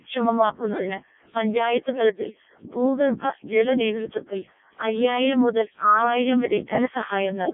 ക്ഷമമാക്കുന്നതിനു പഞ്ചായത്ത് തലത്തിൽ ഭൂഗർഭ ജല നേതൃത്വത്തിൽ അയ്യായിരം മുതൽ ആറായിരം വരെ ധനസഹായം നൽകും